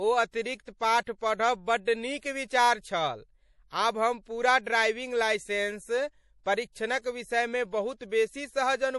ओ अतिरिक्त पाठ पढ़ब बड्ड नीक विचार छल! आब हम पूरा ड्राइविंग लाइसेंस परीक्षणक विषयमे बहुत बेसी सहज